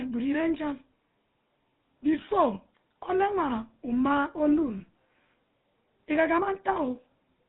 good irenna before ane wana umah ornurum igagama ntack o